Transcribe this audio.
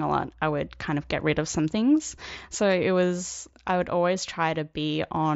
a lot, I would kind of get rid of some things. So it was I would always try to be on